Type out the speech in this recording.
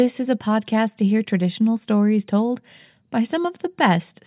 This is a podcast to hear traditional stories told by some of the best